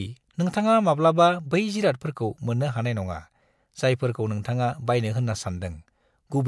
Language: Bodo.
नोंथाङा माब्लाबा बै जिरादफोरखौ मोननो हानाय नङा, जायफोरखौ नोंथाङा बायनो होनना सान्दों,